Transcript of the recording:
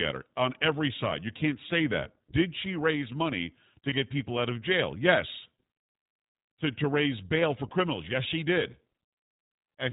at her on every side. You can't say that. Did she raise money to get people out of jail? Yes. To, to raise bail for criminals? Yes, she did. And